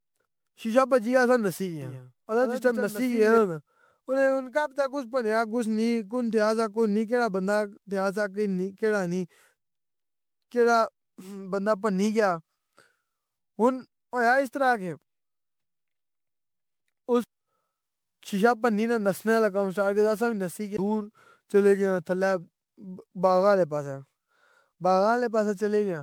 شیشہ پجی گیا اساں نسّی گے آں۔ اساں جِس ٹیم نسی گیاں نہ, اناں ہن کہ پتہ کس پنیا کس نی, کون تھیا سہ کون نی کیڑا بندہ تھییا سہ کیڑا نی کیڑا بندہ پنی گیا۔ ہن ہویا اِس طرح کہ اُس شیشہ پنی تہ نسنے آلا کام سٹارٹ کیتا اساں وی نسی گیاں دورچلے گیاں تلے باغاں آلے پاسے۔ باغاں آلے پاسے چلے گئے آں,